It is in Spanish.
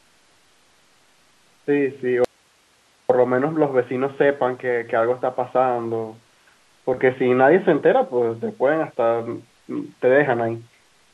Sí, sí, o por lo menos los vecinos sepan que, que algo está pasando. Porque si nadie se entera, pues te pueden hasta, mm, te dejan ahí.